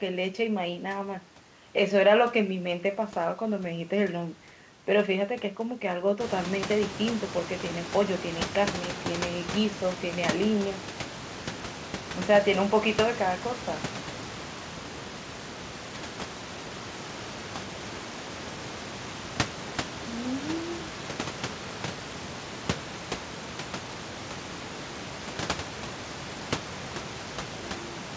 que leche y maíz nada más. Eso era lo que en mi mente pasaba cuando me dijiste el nombre. Pero fíjate que es como que algo totalmente distinto porque tiene pollo, tiene carne, tiene guisos, tiene aliño. O sea, tiene un poquito de cada cosa. Mm.